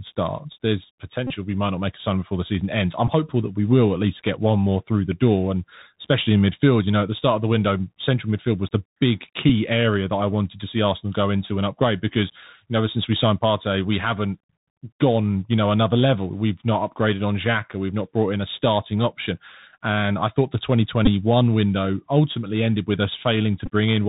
starts. There's potential we might not make a signing before the season ends. I'm hopeful that we will at least get one more through the door, and especially in midfield. You know, at the start of the window, central midfield was the big key area that I wanted to see Arsenal go into and upgrade because you know, ever since we signed Partey, we haven't gone, you know, another level. We've not upgraded on Xhaka. We've not brought in a starting option. And I thought the 2021 window ultimately ended with us failing to bring in